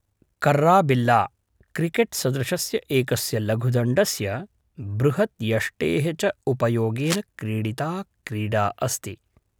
कर्रा बिल्ला, क्रिकेट् सदृशस्य एकस्य लघुदण्डस्य, बृहत् यष्टेः च उपयोगेन क्रीडिता क्रीडा अस्ति,